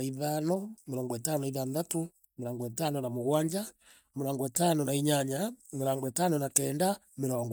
ithano. mirongo itano na ithanthatu. mirongo itano na mugwanja. mirongo itano na inyanya. mirongo itano na kenda. mirongo